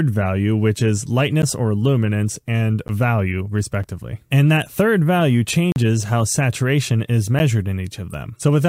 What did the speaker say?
value, which is lightness or luminance and value respectively. And that third value changes how saturation is measured in each of them. So without